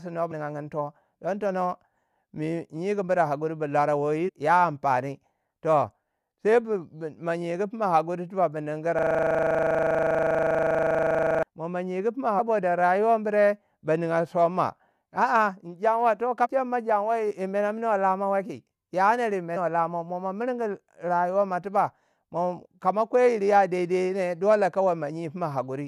no ningamun to. Don tono. mei in yigu bur hakuri wo yiri ya amfani. Toh sai bu- bu mo ma nyegu pima hakuri tiba bu ningu ma ma nyegu puma ma tiba. bu ningu rayuwa birei. mo nyigu pima hakuri nurbamei yi bakwara mo ma nyigu pima hakuri. saboda rayuwa bure ba ninga sonmmo. A- a in janwa, toh ka che min mo ma janwa wa menemna we lamau wei ki? ya ner wumeneminwai lamau mo ma miringi rayuwa mo tiba mo kama kwai iri ya daidai ne. dole kawai ma nyiwi pima hakuri.